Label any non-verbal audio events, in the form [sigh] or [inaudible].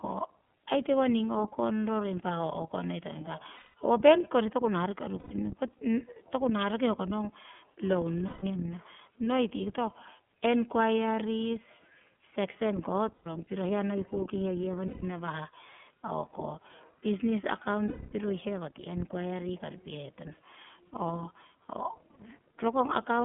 aii tiwoning o'konororo aii hoko noihetong impa owo bank kori toku nah roki oruki hoko, [unintelligible] noi tikoto enquiries section ko ho turong piro hiya noi kukihe yewoning ngawah, business account pipiruhihe ko tii enquiry kori pihetong, oo rokong ko account